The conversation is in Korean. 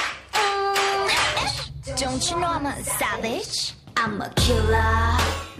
I'm a savage I'm a killer